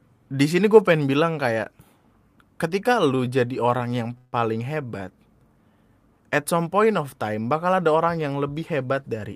Di sini gue pengen bilang kayak ketika lu jadi orang yang paling hebat, at some point of time bakal ada orang yang lebih hebat dari